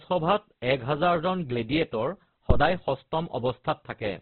ৰাজসভাত এক হাজাৰজন গ্লেডিয়েটৰ সদায় সষ্টম অৱস্থাত থাকে।